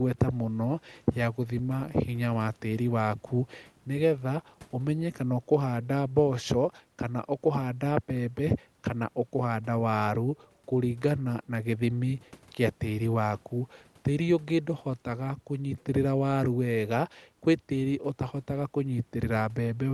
mũno, yagũthima hinya wa tĩri waku, nĩgetha ũmenye kana ũkũhanda mboco, kana ũkũhanda mbembe, kana ũkũhanda waru, kũringana na gĩthimi gĩa tĩri waku. Tĩri ũngĩ ndũhotaga kũnyitĩrĩra waru wega, gwĩ tĩri ũtahotaga kũnyitĩrĩra mbembe